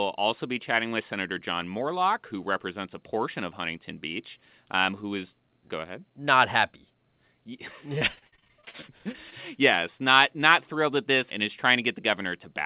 we'll also be chatting with Senator John Moorlach, who represents a portion of Huntington Beach, um, who is, go ahead. Not happy. Yeah. yes, not not thrilled at this, and is trying to get the governor to back